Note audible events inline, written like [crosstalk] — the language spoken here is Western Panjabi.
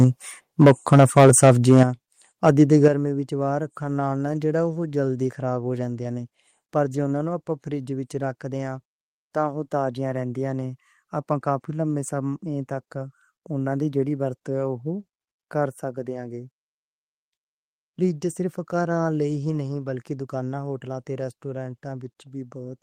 مکھن، پھل، سبزیاں آدی گرمی وِچ [unintelligible] پر جو ناں اپاں فریج وِچ رکھیا اے ناں، اوہناں کو تازہ رہندے نیں تے اپاں کافی لمبے سمیاں تک اوہناں دے جیہڑے ورتو اوہو کر سکدے نیں۔ فریج صرف گھراں ہی نہیں بلکہ دکان، ہوٹل تے ریسٹورَنٹ وِچ وی